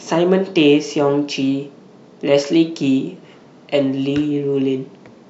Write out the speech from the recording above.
Simon Tay Seong Chee Leslie Kee and Li Rulin